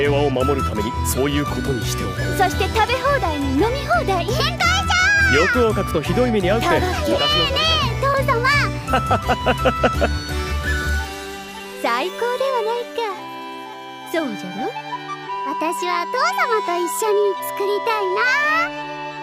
和を守るためにそういうことにしておこうそして食べ放題に飲み放題変態じゃん欲をかくとひどい目に遭うってねえねえ父様最高ではないかそうじゃろ私は父様と一緒に作りたい